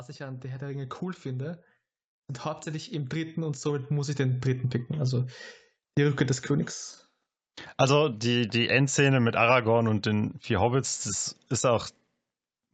ich an der Herr der Ringe cool finde, sind hauptsächlich im dritten und somit muss ich den dritten picken. Also die Rücke des Königs. Also die, die Endszene mit Aragorn und den vier Hobbits, das ist auch